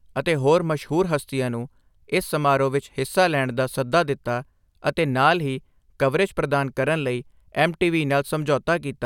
ਅਤੇ ਹੋਰ ਮਸ਼ਹੂਰ ਹਸਤੀਆਂ ਨੂੰ ਇਸ ਸਮਾਰੋਹ ਵਿੱਚ ਹਿੱਸਾ ਲੈਣ ਦਾ ਸੱਦਾ ਦਿੱਤਾ ਅਤੇ ਨਾਲ ਹੀ ਕਵਰੇਜ ਪ੍ਰਦਾਨ ਕਰਨ ਲਈ ਐੱਮ.ਟੀ.ਵੀ ਨਾਲ ਸਮਝੌਤਾ ਕੀਤਾ।